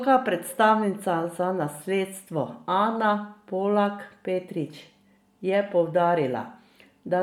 predstavnica za nasledstvo Ana Polak Petrič je poudarila, da